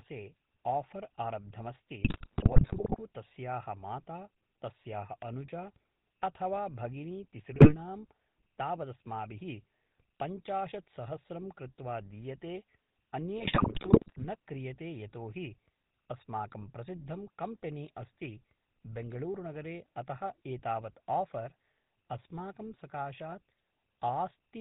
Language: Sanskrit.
मासे आफ़र् आरब्धमस्ति वधूः तस्याः माता तस्याः अनुजा अथवा भगिनी तिसॄणां तावदस्माभिः पञ्चाशत् सहस्रं कृत्वा दीयते अन्येषां तु न क्रियते यतो हि अस्माकं प्रसिद्धं कम्पेनि अस्ति बेङ्गलूरु नगरे अतः एतावत् आफ़र् अस्माकं सकाशात् आस्ति